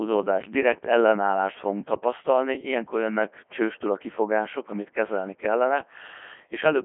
visszahúzódás, direkt ellenállást fogunk tapasztalni, ilyenkor jönnek csőstül a kifogások, amit kezelni kellene, és